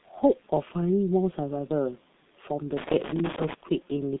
hope of finding more survivors from the deadly earthquake in